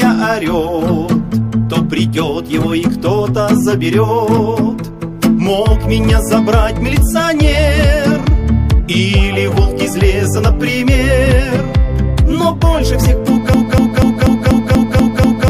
орет, То придет его и кто-то заберет. Мог меня забрать милиционер Или волк из леса, например Но больше всех пугала